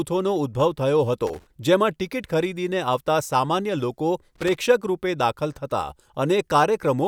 જૂથોનો ઉદ્ભવ થયો હતો, જેમાં ટીકીટ ખરીદીને આવતા સામાન્ય લોકો પ્રેક્ષક રૂપે દાખલ થતા અને કાર્યક્રમો